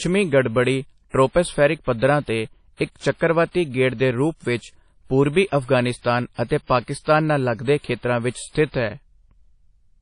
ਪੱਛਮੀ ਗੜਬੜੀ ਟ੍ਰੌਪੋਸਫੈਰਿਕ ਪੱਧਰਾਂ ਤੇ ਇੱਕ ਚੱਕਰਵਾਤੀ ਗੇੜ ਦੇ ਰੂਪ ਵਿੱਚ ਪੂਰਬੀ ਅਫ਼ਗ਼ਾਨਿਸਤਾਨ ਅਤੇ ਪਾਕਿਸਤਾਨ ਨਾਲ ਲੱਗਦੇ ਖੇਤਰਾਂ ਵਿੱਚ ਸਥਿਤ ਹੈ।